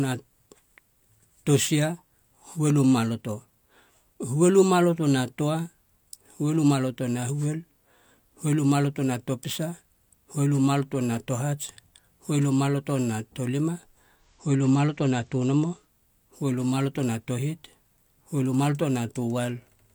na tosie, huol u maloto, huol u maloto na toa, huol u maloto na huol, huol u maloto na topisa, huol u maloto na tohats, huol u maloto na tolima, huol u maloto na tönomo, huol u maloto na tohit huol u maloto na töal